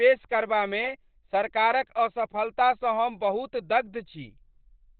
निवेश करबामे सरकारक असफलतासँ हम बहुत दग्ध छी ।